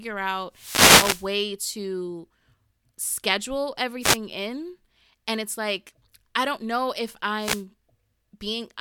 out a way to schedule everything in. And it's like, I don't know if I'm being,